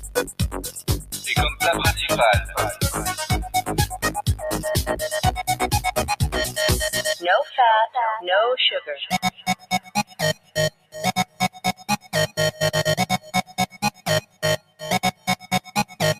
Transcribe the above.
no fat, no sugar.